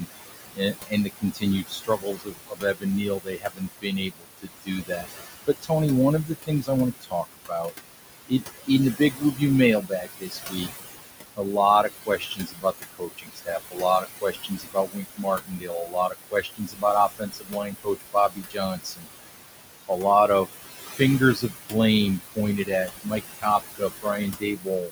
and and, and the continued struggles of, of Evan Neal, they haven't been able to do that. But Tony, one of the things I want to talk about it in the Big Blue View mailbag this week, a lot of questions about the coaching staff, a lot of questions about Wink Martindale, a lot of questions about offensive line coach Bobby Johnson, a lot of fingers of blame pointed at Mike Kafka, Brian Daboll,